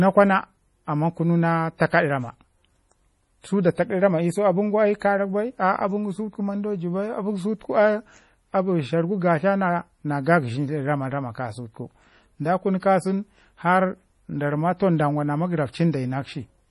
nakwana amma kunu na takaɗ ramma su da takdi rama ii sau ai karak bai abən gu sau ai mandau jəb bai, abən gu sau sharr gu gatla na gəgəshin rama rama ka sutuku da kunu kasan da ramma toh dan gwa na magərafcin dayi nakshi